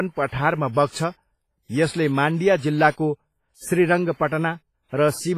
पठारमा बग्छ यसले मान्डिया जिल्लाको श्रीरङ्गपटना र